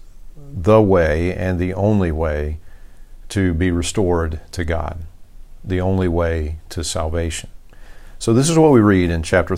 the way and the only way to be restored to God, the only way to salvation. So this is what we read in chapter